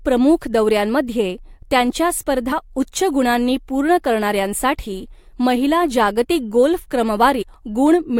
प्रमुख दौर्यांमध्ये त्यांच्या स्पर्धा उच्च गुणांनी पूर्ण करणार्यांसाठी महिला जागतिक गोल्फ क्रमवारीत गुण